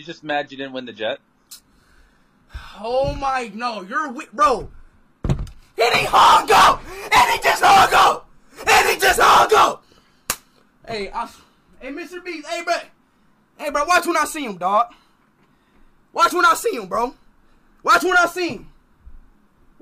just mad you didn't win the jet? Oh my no, you're we- bro. And he hung up, and he just hung up, and he just hung up. Hey, I, hey, Mr. Beast, hey, bro, hey, bro, watch when I see him, dog. Watch when I see him, bro. Watch when I see him.